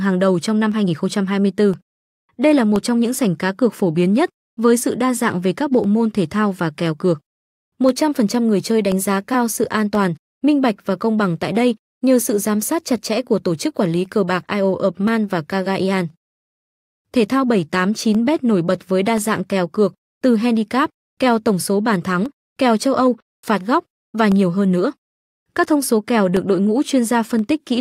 hàng đầu trong năm 2024. Đây là một trong những sảnh cá cược phổ biến nhất với sự đa dạng về các bộ môn thể thao và kèo cược. 100% người chơi đánh giá cao sự an toàn, minh bạch và công bằng tại đây nhờ sự giám sát chặt chẽ của tổ chức quản lý cờ bạc IO Upman và Kagaian. Thể thao 789bet nổi bật với đa dạng kèo cược, từ handicap, kèo tổng số bàn thắng, kèo châu Âu, phạt góc và nhiều hơn nữa. Các thông số kèo được đội ngũ chuyên gia phân tích kỹ